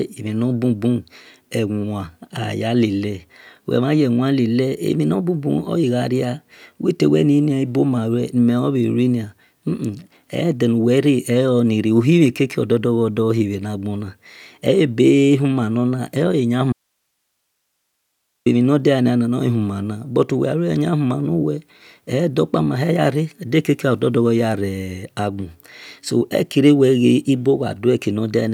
emhi ne bubu ewa ayalele mel mhan ye wan lele emhi na bubu egharia intawel ghainia ibumu lure nimebho bhe luinia edenuwel re e yoni re odo gho odogho ore ebe huma nor na e oyan lure mhi huma nuwel ona osya sa lure mhi no diana nia ohuma na we gja lue eyahima nuwel eldokpa mahia yure edo gho edo gjo agjon aghon hia ya rw agbon ewel gje iboma dueki no diana